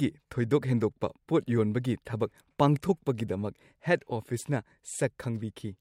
ꯊꯣꯏꯗꯣꯛ ꯍꯦꯟꯗꯣꯛꯄ ꯄꯣꯠ ꯌꯣꯟꯕꯒꯤ ꯊꯕꯛ ꯄꯥꯡꯊꯣꯛꯄꯒꯤꯗꯃꯛ ꯍꯦꯗ ꯑꯣꯐꯤꯁꯅ ꯁꯛ ꯈꯪꯕꯤꯈꯤ꯫